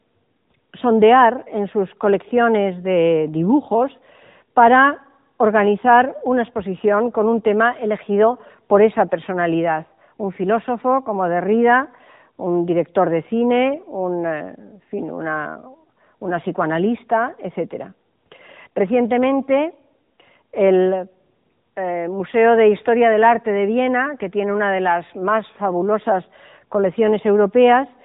sondear en sus colecciones de dibujos para organizar una exposición con un tema elegido por esa personalidad. Un filósofo como Derrida, un director de cine, un, eh, fin, una, una psicoanalista, etc. Recientemente, el eh, Museo de Historia del Arte de Viena, que tiene una de las más fabulosas colecciones europeas,